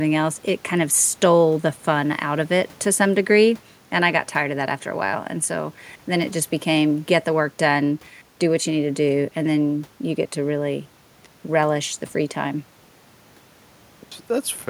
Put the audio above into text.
something else. It kind of stole the fun out of it to some degree. And I got tired of that after a while. And so then it just became get the work done, do what you need to do, and then you get to really relish the free time. That's